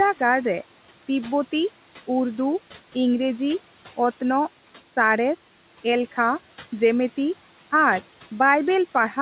ᱵᱤᱨᱫᱟᱹᱜᱟᱲ ᱨᱮ ᱛᱤᱵᱵᱚᱛᱤ, ᱩᱨᱫᱩ, ᱤᱝᱜᱨᱮᱡᱤ, ᱚᱛᱱᱚᱜ, ᱥᱟᱬᱮᱥ, ᱮᱞᱠᱷᱟ, ᱡᱮᱢᱤᱛᱤ ᱟᱨ ᱵᱟᱭᱵᱮᱞ ᱯᱟᱲᱦᱟᱣ